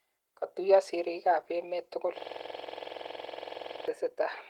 Katuyo sirik ab emet tugul netesetai.